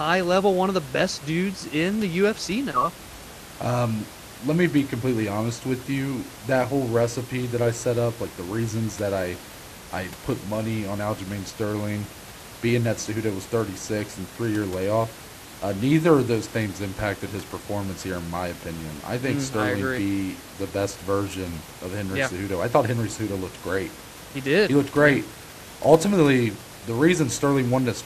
high level, one of the best dudes in the UFC. now. Um, let me be completely honest with you. That whole recipe that I set up, like the reasons that I I put money on Aljamain Sterling, being that Cejudo was 36 and three year layoff, uh, neither of those things impacted his performance here, in my opinion. I think mm, Sterling I be the best version of Henry yeah. Cejudo. I thought Henry Cejudo looked great. He did. He looked great. Yeah. Ultimately, the reason Sterling won this